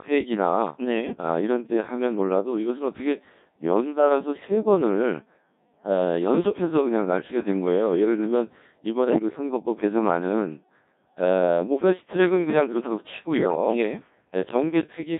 회기나 네. 아, 이런 때 하면 몰라도 이것은 어떻게 연달아서 세 번을 어, 연속해서 그냥 날치가 된 거예요. 예를 들면 이번에 그 선거법 개정안은 에, 뭐 패스트트랙은 그냥 그렇다고 치고요. 예. 예, 정계특위